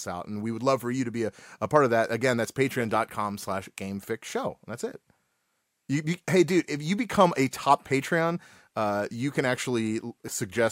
out, and we would love for you to be a, a part of that. Again, that's Patreon.com/slash GameFix Show. That's it. You, hey, dude, if you become a top Patreon, uh, you can actually suggest